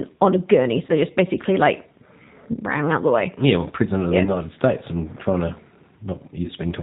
on a gurney. So they just basically like ram out the way. Yeah, well, prisoner of yeah. the United States and trying to not used to being told